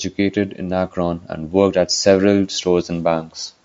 educated in Akron, and worked at several stores and banks.